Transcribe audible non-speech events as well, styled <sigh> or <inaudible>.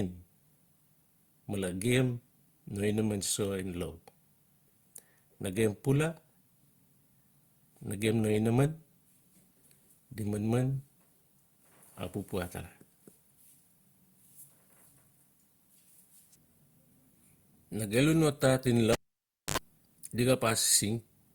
male gem no inaman so ngeniau. Nagem pula. nagem no inaman di manman a paua atatla. <noise> nagelu no. tat en iau di xap asising.